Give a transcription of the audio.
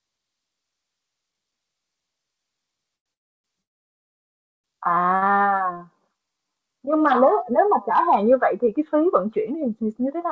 à nhưng mà nếu nếu mà trả hàng như vậy thì cái phí vận chuyển thì thì như thế nào